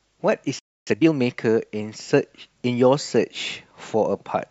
what is a dealmaker in search in your search for a partner